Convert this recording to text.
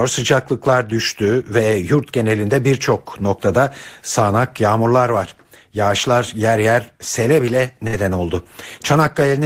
Sıcaklıklar düştü ve yurt genelinde birçok noktada sağanak yağmurlar var. Yağışlar yer yer sele bile neden oldu. Çanakkale'nin